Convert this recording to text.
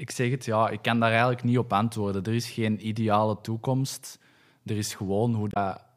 ik zeg het, ja, ik kan daar eigenlijk niet op antwoorden. Er is geen ideale toekomst. Er is gewoon hoe dat,